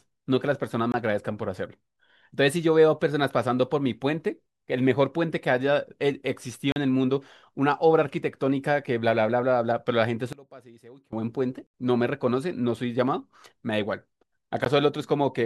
no que las personas me agradezcan por hacerlo. Entonces, si yo veo personas pasando por mi puente, el mejor puente que haya eh, existido en el mundo, una obra arquitectónica que bla, bla, bla, bla, bla, pero la gente solo pasa y dice, uy, qué buen puente, no me reconoce, no soy llamado, me da igual. ¿Acaso el otro es como que,